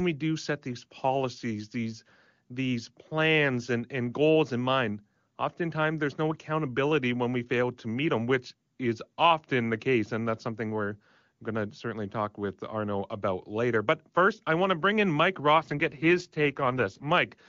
we do set these policies, these these plans and, and goals in mind, oftentimes there's no accountability when we fail to meet them, which is often the case. And that's something we're going to certainly talk with Arno about later. But first, I want to bring in Mike Ross and get his take on this. Mike,